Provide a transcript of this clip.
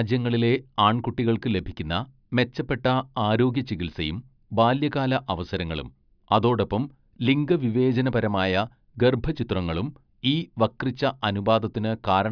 രാജ്യങ്ങളിലെ ആൺകുട്ടികൾക്ക് ലഭിക്കുന്ന മെച്ചപ്പെട്ട ആരോഗ്യചികിത്സയും ബാല്യകാല അവസരങ്ങളും, അതോടൊപ്പം ലിംഗവിവേചനപരമായ ഗർഭച്ഛിദ്രങ്ങളും ഈ വക്രിച്ച അനുപാതത്തിന്